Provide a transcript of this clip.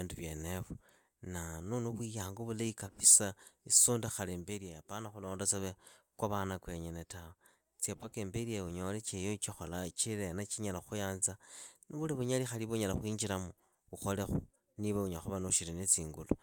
vindu vyenevo. Naa nuunu vuyangu vulahi kapisa, isunde khali imbelieyo apana khulondatsa kwa vana voonyene tawe. tsia paka imbelieyo chiiyo chikholaa chireena chinyala khuyanzitsa, ni vuli vunyali khali vuunyala khwinjilamu ukholekhu niiva unyala khuva nuushiri na tsingulu.